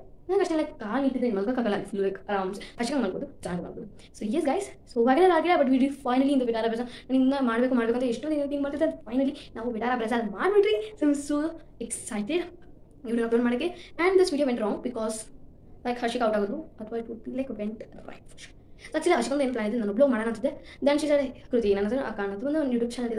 ನಂಗೆ ಅಷ್ಟೇ like call ಇಟ್ಟಿದ್ದೀನಿ ಮಲ್ಕೋಕ್ಕಾಗಲ್ಲ ಫುಲ್ ಲೈಕ್ ಚಾರ್ಜ್ ಮಾಡ್ಬೋದು so yes guys so wagon but ವಿಡಿ ಫೈನಲಿ ಇಂದ ನಿನ್ನ ಮಾಡಬೇಕು ಮಾಡಬೇಕು ಅಂತ ಎಷ್ಟೊಂದು ಮಾಡ್ತಿದ್ದೆ ಫೈನಲಿ ನಾವು ಬಿಟಾರ ಬಜಾರ್ ಎಕ್ಸೈಟೆಡ್ ಇವನು ಅಪ್ಲೋಡ್ ಮಾಡೋಕ್ಕೆ and this video went wrong because like Harshik out ಆಗೋದು ಅಥವಾ it would be like went right actually ಅಷ್ಟೊಂದು ಏನು ಪ್ಲಾನ್ ಇದೆ ನಾನು ಅಪ್ಲೋಡ್ ಮಾಡೋಣ ಅಂತಿದ್ದೆ ದೆನ್ ಶಿ ಸರ್ ಕೃತಿ ಏನಂದ್ರೆ ಆ ಕಾರಣದ್ದು ಒಂದು ಯೂಟ್ಯೂಬ್ ಚಾನಲ್